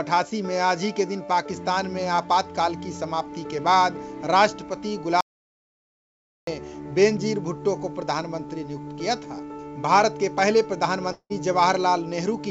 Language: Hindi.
में आज ही के दिन पाकिस्तान में आपातकाल की समाप्ति के बाद राष्ट्रपति गुलाम बेनजीर भुट्टो को प्रधानमंत्री नियुक्त किया था भारत के पहले प्रधानमंत्री जवाहरलाल नेहरू की